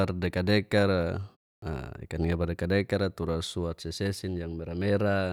deka-dekara, ikan ngebar deka-dekara tura suat sesesin yang mera-mera